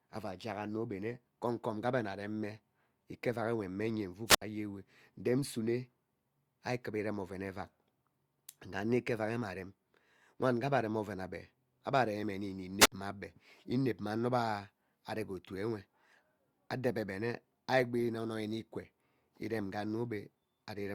avaa jack ano ebe nme come come uge ebe ana reme ikevak nwe immenghe nvuu gehiye ewe ren usune ari kuva irem oven evak ngee ano ikevakwe nne aran wen agha ebe ana rem oven ebe ebe aremime ani nne inep mme ebe inepmma ano gbe aree ke ouowe adebe be umah igba inoinoi nee ikwee irem ighee ano ebe ari